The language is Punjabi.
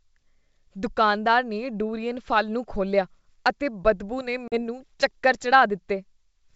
ਦੁਕਾਨਦਾਰ ਨੇ ਡੁਰੀਅਨ ਫ਼ਲ ਨੂੰ ਖੋਲ੍ਹਿਆ ਅਤੇ ਬਦਬੂ ਨੇ ਮੈਨੂੰ ਚੱਕਰ ਚੜ੍ਹਾਅ ਦਿੱਤੇ।